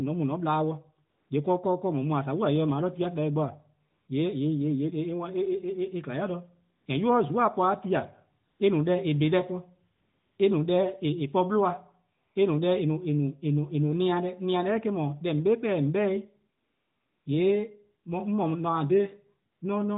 ple-dih, :yee' :mor mu sobo'-deh 'ble-' 'do ti-a' :klehkpeh bo :e, :yee' eh 'worn eh :kma 'i, :en 'yu-a :zuku'-a po-a ti :daa eh no deh :eh kpa-a' deh ken eh no deh :eh po-a 'bluhba, eh no de: eh no-a :gwlehehn'-deh, :gwlehehn'-deh: eh-: 'dhu 'deh :on 'be 'beh-dih-a :on 'beh-dih-a eh, :yee' 'mor :on :ne-a dha :daa,